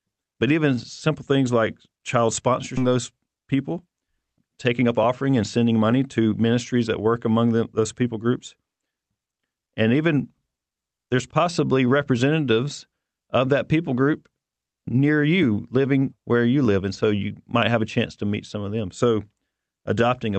But even simple things like child sponsorship those people, taking up offering and sending money to ministries that work among the, those people groups. And even there's possibly representatives of that people group near you living where you live. And so you might have a chance to meet some of them. So adopting a